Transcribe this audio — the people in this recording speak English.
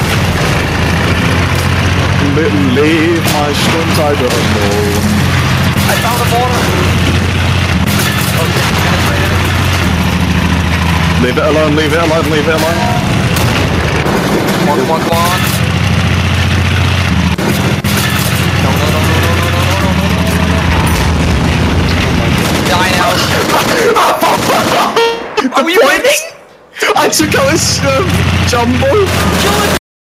oh leave my stunt, I don't know. I found a border. Okay, penetrated. Leave it alone, leave it alone, leave it alone. One, one, one. No, no, no, no, no, no, no, no, no, no, no. Are we winning? I took out a um, jumbo. Kill it!